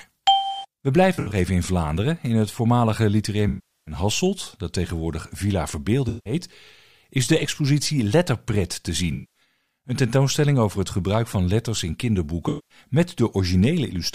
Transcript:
We blijven nog even in Vlaanderen. In het voormalige Literair Hasselt, dat tegenwoordig Villa Verbeelding heet, is de expositie Letterpret te zien. Een tentoonstelling over het gebruik van letters in kinderboeken met de originele